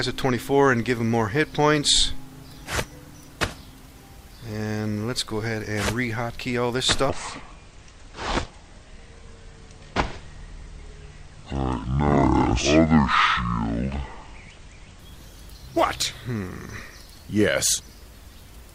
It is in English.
to 24 and give him more hit points. And let's go ahead and re-hotkey all this stuff. Alright, now yes. that other shield. What? Hmm. Yes.